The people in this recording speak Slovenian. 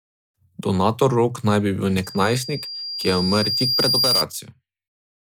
Donator rok naj bi bil nek najstnik, ki je umrl tik pred operacijo.